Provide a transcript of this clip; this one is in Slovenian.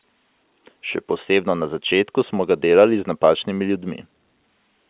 Še posebno na začetku smo ga delali z napačnimi ljudmi.